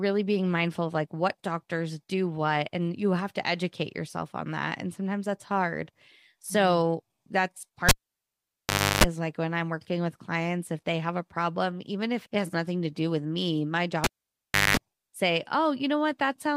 really being mindful of like what doctors do what, and you have to educate yourself on that. And sometimes that's hard. So, mm-hmm. that's part Is like when I'm working with clients, if they have a problem, even if it has nothing to do with me, my job say, oh, you know what? That sounds